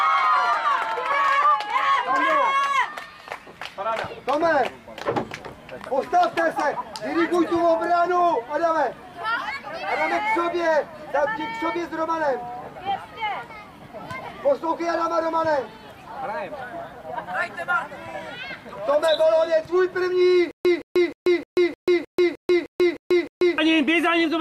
Tome! Postavte se! dirigujte tu obranu! A dáme! Adame k sobě, tam ti k sobě s Romanem. Poslouchej Adama Romane. Hrajem. Hrajte Marta. Tome Bolon je tvůj první. ním, běž za ním